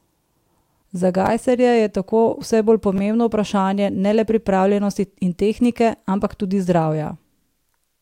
Za Gajserja je tako vse bolj pomembno vprašanje ne le pripravljenosti in tehnike, ampak tudi zdravja.